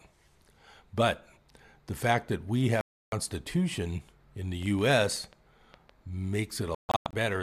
But the fact that we have constitution in the U.S. makes it a lot better